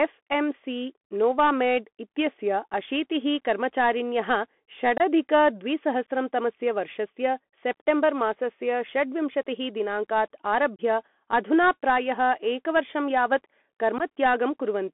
FMC Novamed इत्यस्य अशीतिः कर्मचारिण्यः षडधिक द्विसहस्रं तमस्य वर्षस्य सप्टेम्बर्मासस्य षड्विंशतिः दिनाङ्कात् आरभ्य अधुना प्रायः एकवर्षं यावत् कर्मत्यागं कुर्वन्ति।